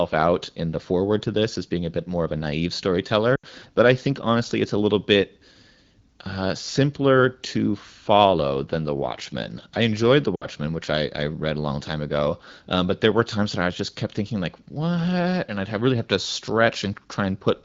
out in the foreword to this as being a bit more of a naive storyteller, but I think honestly it's a little bit uh, simpler to follow than The Watchmen. I enjoyed The Watchmen, which I, I read a long time ago, um, but there were times that I just kept thinking like, what? And I'd have, really have to stretch and try and put